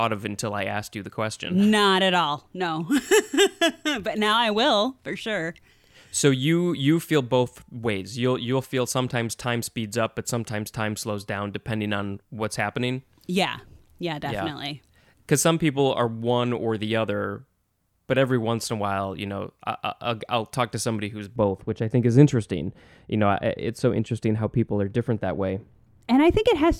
thought of until I asked you the question. Not at all. No. but now I will, for sure. So you you feel both ways. You'll you'll feel sometimes time speeds up, but sometimes time slows down depending on what's happening. Yeah. Yeah, definitely. Because some people are one or the other, but every once in a while, you know, I, will talk to somebody who's both, which I think is interesting. You know, it's so interesting how people are different that way. And I think it has